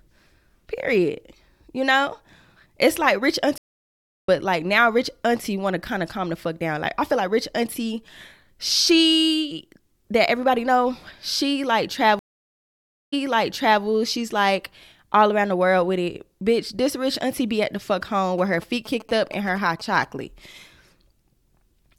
Period. You know? It's like rich auntie but like now rich auntie wanna kinda calm the fuck down. Like I feel like rich auntie, she that everybody know, she like travels, she's like all around the world with it. Bitch, this rich auntie be at the fuck home with her feet kicked up and her hot chocolate.